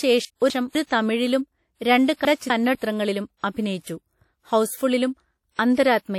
അതിനുശേഷം ഒരു തമിഴിലും രണ്ട് കന്നഡ ചിത്രങ്ങളിലും അഭിനയിച്ചു, ഹൗസ്ഫുളിലും അന്തരാത്മയിലും.